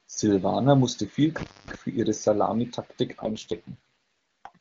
Silvana musste viel für ihre Salamitaktik einstecken.